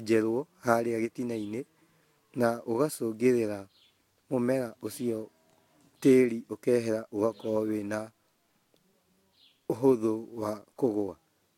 wenjerwo harĩa gĩtinainĩ na ũgacũngĩrĩra mũmera ũcio tĩri ũkehera ũgakorwo wĩna ũhũthũ wa kũgũa .